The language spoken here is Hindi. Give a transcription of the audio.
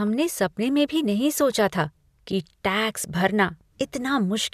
हमने सपने में भी नहीं सोचा था कि टैक्स भरना इतना मुश्किल